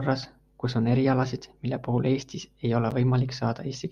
olukorras, kus on erialasid, mille puhul Eestis ei ole võimalik saada eestikeelset